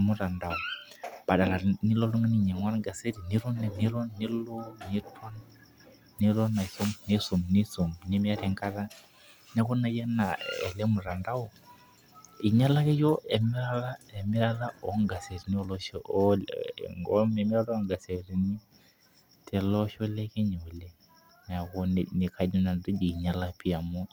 tolmutandao badala nilo oltungani ainyiangu, egaseti nilo niton, aisum nisum. nemiata enkata. neeku ore ele mutandao ,engiala emirata oo gasetini tele Osho le Kenya